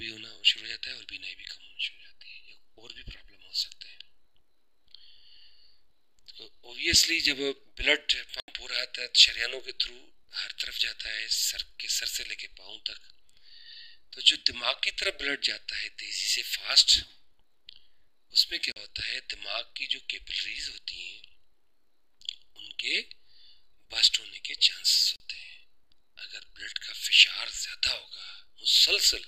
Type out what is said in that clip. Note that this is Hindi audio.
भी होना शुरू हो जाता है और बीनाई भी कम होना शुरू हो जाती है और भी प्रॉब्लम हो सकते हैं तो ऑब्वियसली जब ब्लड पंप हो रहा था तो शरियानों के थ्रू हर तरफ जाता है सर के सर से लेके पाँव तक तो जो दिमाग की तरफ ब्लड जाता है तेज़ी से फास्ट उसमें क्या होता है दिमाग की जो कैपिलरीज होती हैं उनके बस्ट होने के चांसेस होते हैं अगर ब्लड का फिशार ज़्यादा होगा मुसलसल